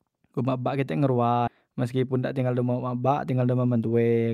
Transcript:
Umak bak kite ngeruan, meskipun dak tinggal di humah umak bak di humah metue